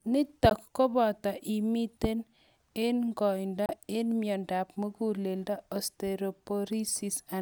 niton koboto angot imiten en ngoindo en miandap muguleldo, osteoporosis